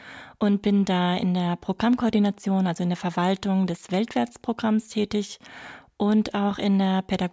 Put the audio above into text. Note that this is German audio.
und bin da in der Programmkoordination, also in der Verwaltung des Weltwärtsprogramms tätig und auch in der